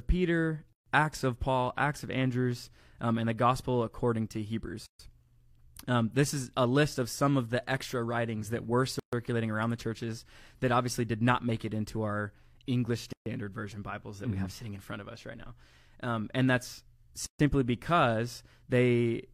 Peter, Acts of Paul, Acts of Andrews, um, and the Gospel according to Hebrews. Um, this is a list of some of the extra writings that were circulating around the churches that obviously did not make it into our English Standard Version Bibles that mm-hmm. we have mm-hmm. sitting in front of us right now. Um, and that's simply because they